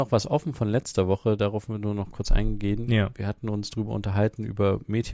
noch was offen von letzter Woche, darauf wir nur noch kurz eingehen. Ja. Wir hatten uns drüber unterhalten über